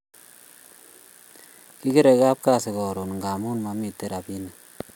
Kikere kapkasi karon ngamun mamiten rapinik